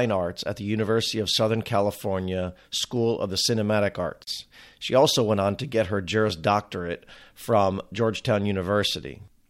arts at the University of Southern California School of the Cinematic Arts. She also went on to get her Juris Doctorate from Georgetown University